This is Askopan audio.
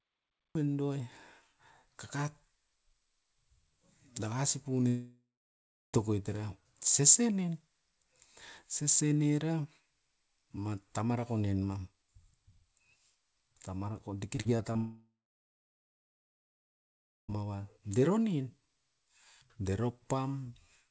noven duai kakat dakasi pun tokoit era sese nin. Sese nira mat tamara konien mam, tamarako dikidiki a maua deronin, deropam,